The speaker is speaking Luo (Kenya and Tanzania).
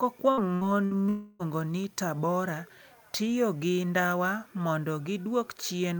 kuom mon miluongo ni Tabora tiyo gi ndawa mondo giduok chien